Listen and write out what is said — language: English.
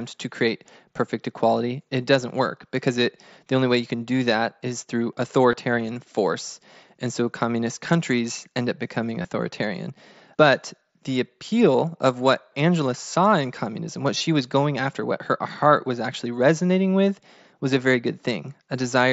to create perfect equality, it doesn't work because it the only way you can do that is through authoritarian force. And so communist countries end up becoming authoritarian. But the appeal of what Angela saw in communism, what she was going after, what her heart was actually resonating with, was a very good thing. A desire